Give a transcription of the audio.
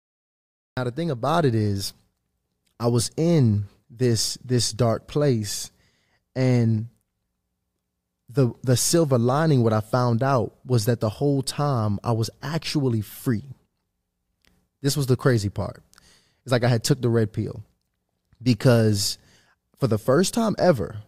Now the thing about it is, I was in this this dark place, and the the silver lining what I found out was that the whole time I was actually free. This was the crazy part. It's like I had took the red pill because for the first time ever,